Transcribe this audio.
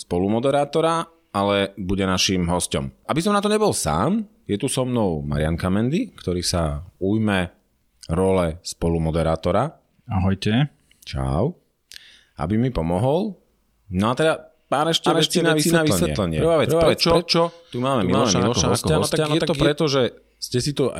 spolumoderátora, ale bude našim hosťom. Aby som na to nebol sám, je tu so mnou Marian Kamendy, ktorý sa ujme role spolumoderátora. Ahojte. Čau. Aby mi pomohol. No a teda pár ešte vecí na vysvetlenie. Prvá vec, prečo tu máme Miloša ako hostia? No tak je to preto, že ste si to